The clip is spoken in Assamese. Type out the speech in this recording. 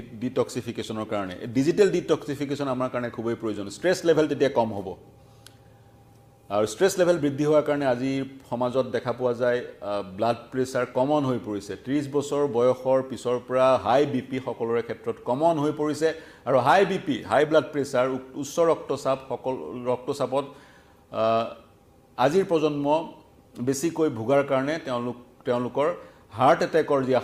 ডিটক্সিফিকেশ্যনৰ কাৰণে ডিজিটেল ডিটক্সিফিকেশ্যন আমাৰ কাৰণে খুবেই প্ৰয়োজন ষ্ট্ৰেছ লেভেল তেতিয়া কম হ'ব আৰু ষ্ট্ৰেছ লেভেল বৃদ্ধি হোৱাৰ কাৰণে আজি সমাজত দেখা পোৱা যায় ব্লাড প্ৰেছাৰ কমন হৈ পৰিছে ত্ৰিছ বছৰ বয়সৰ পিছৰ পৰা হাই বি পি সকলোৰে ক্ষেত্ৰত কমন হৈ পৰিছে আৰু high B P high blood pressure উচ্চ ৰক্তচাপ সকলো ৰক্তচাপত আজিৰ প্ৰজন্ম বেছিকৈ ভোগাৰ কাৰণে তেওঁলোক তেওঁলোকৰ হাৰ্ট এটেকৰ যি